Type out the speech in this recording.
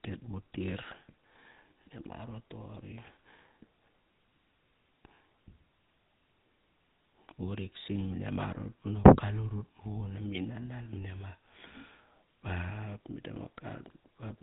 utet bu tair mani ama arot toqori. Urik san mani ama arot ba nokop kalut ut muqun ma mi nanal mani ama arot. Ba meda ma kar, ba